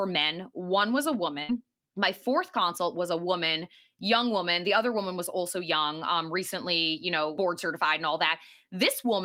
were men, one was a woman. My fourth consult was a woman, young woman. The other woman was also young, um, recently, you know, board certified and all that. This